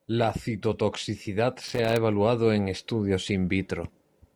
La citotoxicidad se ha evaluado en estudios in vitro.